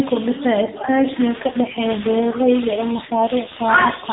kordhisaa iskaashiga ka dhexeeya beeralayda ee mashaariicda waraabka.